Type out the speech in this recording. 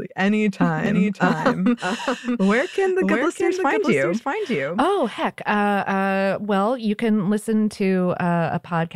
anytime um, where can the good listeners find you oh heck uh, uh, well you can listen to uh, a